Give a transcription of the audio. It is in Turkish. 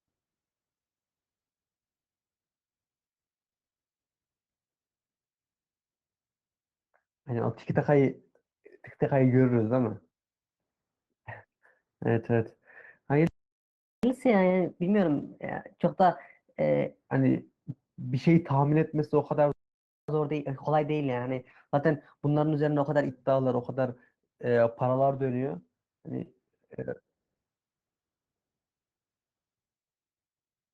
Hani o tiki takayı tiki takayı görürüz değil mi? Evet evet. Hayırlısı ya yani bilmiyorum ya, çok da e, hani bir şeyi tahmin etmesi o kadar zor değil kolay değil yani hani zaten bunların üzerine o kadar iddialar o kadar e, paralar dönüyor. Hani e,